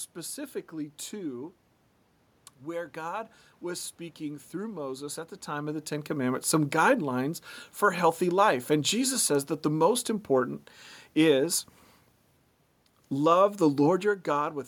specifically to where God was speaking through Moses at the time of the Ten Commandments some guidelines for healthy life. And Jesus says that the most important is love the Lord your God with